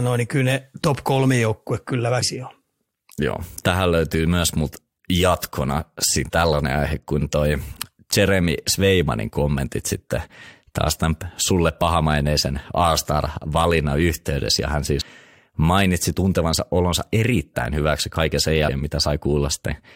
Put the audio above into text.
noin, niin kyllä ne top kolme joukkue kyllä väkisi on. Joo, tähän löytyy myös mut jatkona sitten tällainen aihe kuin toi Jeremy Sveimanin kommentit sitten taas tämän sulle pahamaineisen A-Star-valinnan yhteydessä. Ja hän siis mainitsi tuntevansa olonsa erittäin hyväksi kaiken sen jälkeen, mitä sai kuulla sitten